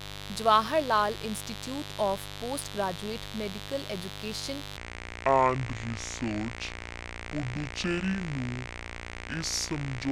Jawahar Lal institute of postgraduate medical education and research, Puducherry ਨੂੰ ਇਸ